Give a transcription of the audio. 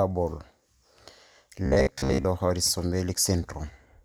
ibulabul i Cleidorhizomelic syndrome.